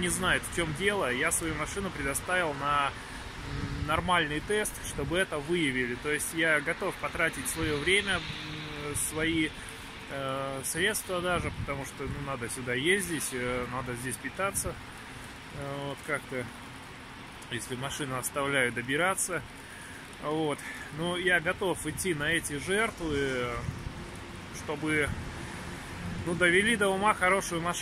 не знает, в чем дело. Я свою машину предоставил на нормальный тест, чтобы это выявили. То есть я готов потратить свое время, свои э, средства даже, потому что ну, надо сюда ездить, э, надо здесь питаться. вот как-то, если машину оставляю, добираться. Вот. Но ну, я готов идти на эти жертвы, чтобы ну, довели до ума хорошую